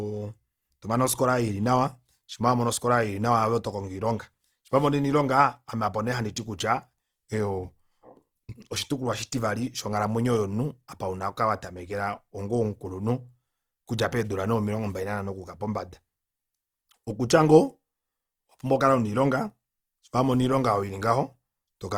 tomane ofikola oyo ili nawa shima wamane ofikola oyo ili nawa ove otokongo oilonga shima wamono oilonga eiyi oyo nee handiti kutya eyi oshitukulwa oshitivali shonghalamwenyo shonghalamwenyo yomunhu apa una okukala watamekela onga omukulunhu okudja peedula nee omilongo mbali nhanano okuuka pombada okutya ngoo owapumbwa oku kala una oilonga shima wamono oilonga oyo ili ngaho